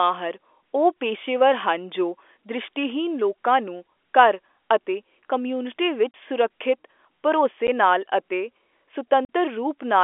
ਮਾਹਰ ਉਹ ਪੇਸ਼ੇਵਰ ਹਨ ਜੋ ਦ੍ਰਿਸ਼ਟੀਹੀਣ ਲੋਕਾਂ ਨੂੰ ਘਰ ਅਤੇ ਕਮਿਊਨਿਟੀ ਵਿੱਚ ਸੁਰੱਖਿਅਤ, ਭਰੋਸੇ ਨਾਲ ਅਤੇ ਸੁਤੰਤਰ ਰੂਪ ਨਾਲ